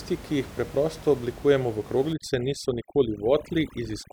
ki jih preprosto oblikujemo v kroglice, niso nikoli votli, iz